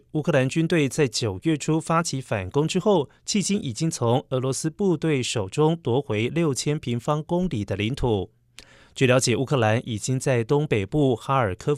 乌克兰军队在九月初发起反攻之后，迄今已经从俄罗斯部队手中夺回六千平方公里的领土。据了解，乌克兰已经在东北部哈尔科